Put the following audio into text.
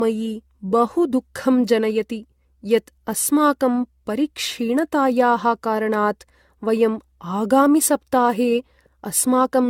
मयि बहु दुःखं जनयति यत् अस्माकं परिक्षीणतायाः कारणात् वयम् आगामिसप्ताहे अस्माकं